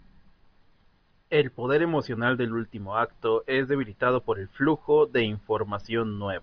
El poder emocional del último acto es debilitado por el flujo de información nueva.